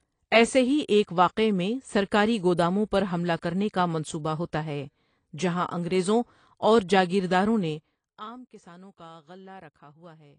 ایسے ہی ایک واقعے میں سرکاری گوداموں پر حملہ کرنے کا منصوبہ ہوتا ہے جہاں انگریزوں اور جاگیرداروں نے عام کسانوں کا غلہ رکھا ہوا ہے۔